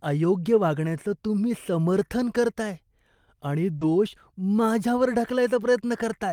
अयोग्य वागण्याचं तुम्ही समर्थन करताय आणि दोष माझ्यावर ढकलायचा प्रयत्न करताय.